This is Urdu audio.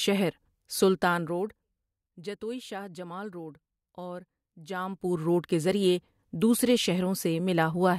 شہر سلطان روڈ، جتوئی شاہ جمال روڈ اور جام پور روڈ کے ذریعے دوسرے شہروں سے ملا ہوا